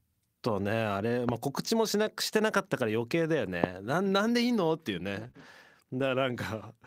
とねあれ、まあ、告知もしなくしてなかったから余計だよねなんでいいのっていうねだからなんか